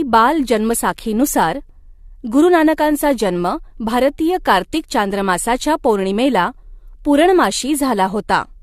बाल जन्मसाखीनुसार, गुरु नानकांचा जन्म भारतीय कार्तिक चांद्रमासाच्या पौर्णिमेला पूरणमाशी झाला होता.